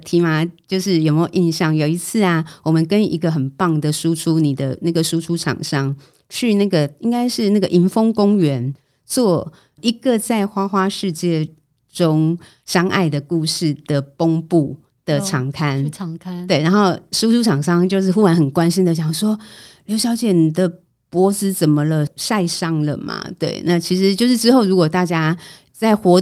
提麻就是有没有印象。有一次啊，我们跟一个很棒的输出你的那个输出厂商去那个应该是那个迎风公园做一个在花花世界中相爱的故事的公布的长刊。长刊对，然后输出厂商就是忽然很关心的讲说：“刘小姐，你的脖子怎么了？晒伤了嘛？”对，那其实就是之后如果大家。在活